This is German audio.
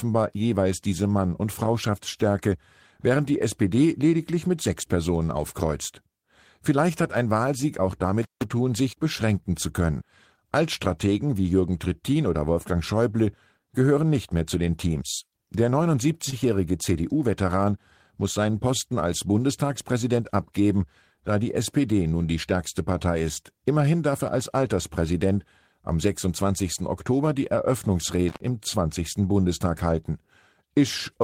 offenbar jeweils diese Mann- und Frauschaftsstärke, während die SPD lediglich mit sechs Personen aufkreuzt. Vielleicht hat ein Wahlsieg auch damit tun, sich beschränken zu können. Altstrategen wie Jürgen Trittin oder Wolfgang Schäuble gehören nicht mehr zu den Teams. Der 79-jährige CDU-Veteran muss seinen Posten als Bundestagspräsident abgeben, da die SPD nun die stärkste Partei ist. Immerhin darf er als Alterspräsident am 26. Oktober die Eröffnungsrede im 20. Bundestag halten. Ish